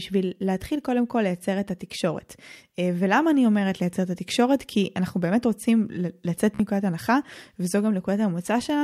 בשביל להתחיל קודם כל לייצר את התקשורת. אה, ולמה אני אומרת לייצר את התקשורת? כי אנחנו באמת רוצים לצאת מנקודת הנחה, וזו גם נקודת המוצא שלנו,